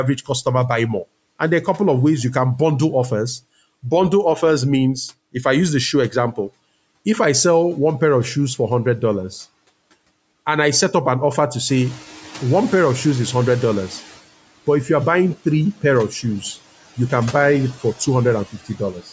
average customer buy more? And there are a couple of ways you can bundle offers Bundle offers means if I use the shoe example, if I sell one pair of shoes for $100 and I set up an offer to say one pair of shoes is $100, but if you are buying three pair of shoes, you can buy it for $250.